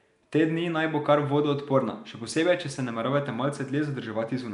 Te dni naj bo kar vodoodporna, še posebej če se nameravate malce dlje zadrževati